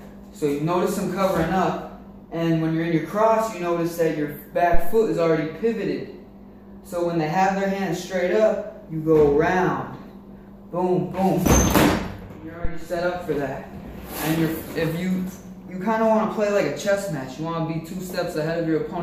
So you notice him covering up and when you're in your cross, you notice that your back foot is already pivoted. So when they have their hands straight up, you go around. Boom, boom. You're already set up for that. And you're, if you you kind of want to play like a chess match. You want to be two steps ahead of your opponent